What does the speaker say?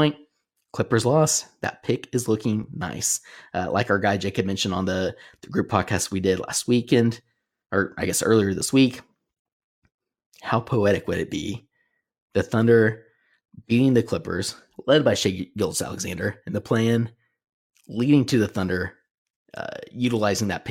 point. Clippers loss. That pick is looking nice. Uh, like our guy Jacob mentioned on the, the group podcast we did last weekend, or I guess earlier this week, how poetic would it be? The Thunder beating the Clippers, led by Shai Gilgeous-Alexander, and the plan leading to the Thunder, uh, utilizing that pick